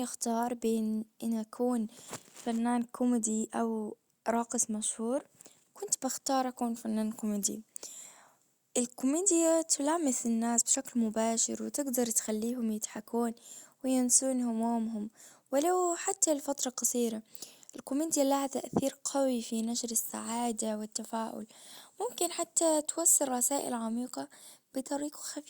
نختار بين ان يكون فنان كوميدي او راقص مشهور كنت بختار اكون فنان كوميدي الكوميديا تلامس الناس بشكل مباشر وتجدر تخليهم يضحكون وينسون همومهم ولو حتى لفترة قصيرة الكوميديا لها تأثير قوي في نشر السعادة والتفاؤل ممكن حتى توصل رسائل عميقة بطريقة خفيفة.